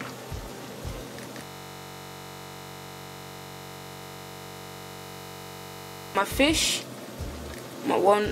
my fish my one